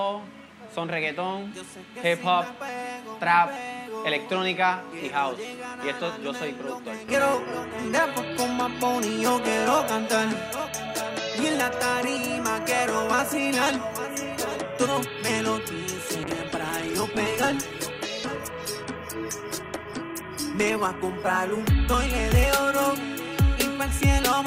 son reggaetón, hip hop, trap, electrónica y house. Y esto yo soy productor. Quiero yo quiero cantar. Y en la tarima quiero vacilar. Tú no me lo para yo pegar. Me voy a comprar un toile de cielo